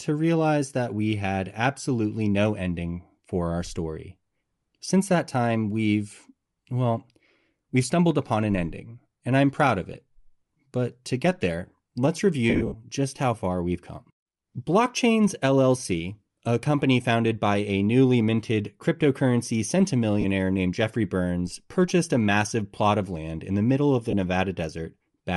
to realize that we had absolutely no ending for our story. Since that time, we've, well, we've stumbled upon an ending, and I'm proud of it. But to get there, let's review just how far we've come. Blockchains LLC, a company founded by a newly minted cryptocurrency centimillionaire named Jeffrey Berns, purchased a massive plot of land in the middle of the Nevada desert